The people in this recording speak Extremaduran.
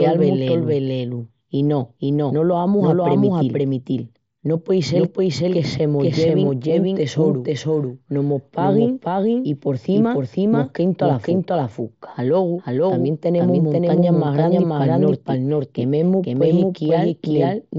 queal-mus tol velenu. I no, no lo amus a premitil. No puei sel que se mos llevin un tesoru, no mos paguin i porcima mos quein tola fusca. Alogu tamién tenemus montañas más grandis pal norti que mesmu pueis esquial